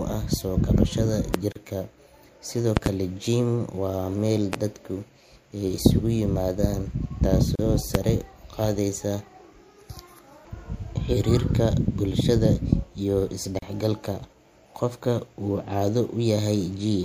u ah soo kabashada jirka. Sidoo kale, gym waa meel dadka ay isugu yimaadaan, taasoo sare u qaadaysa xiriirka bulshada iyo is dhexgalka. Qofka uu caado u yahay gym.